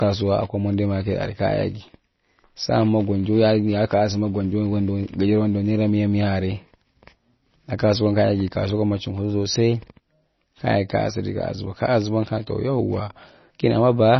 kasuwa akwa monday market area kaa yegi kiya lukwa kasuwa akwa monday market area kaa yegi saan ma gonja yaan kaa sukumba gonjo gajere wondo naira miamia area aa kasuwan kaa yegi kasuwan ma mwa chinkusu sai hai kaa sududi kaa zuba kaa zuba kana towa kina baa